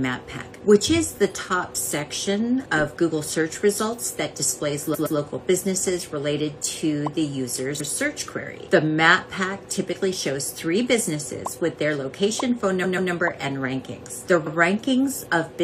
map pack, which is the top section of Google search results that displays local businesses related to the user's search query. The map pack typically shows three businesses with their location, phone number, and rankings. The rankings of